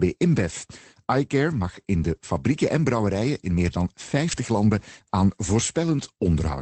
InBev. iCare mag in de fabrieken en brouwerijen in meer dan 50 landen aan voorspellend onderhoud